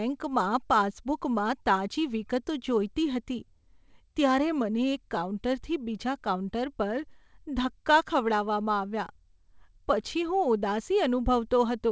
બેંકમાં પાસબુકમાં તાજી વિગતો જોઈતી હતી, ત્યારે મને એક કાઉન્ટરથી બીજા કાઉન્ટર પર ધક્કા ખવડાવવામાં આવ્યા પછી હું ઉદાસી અનુભવતો હતો.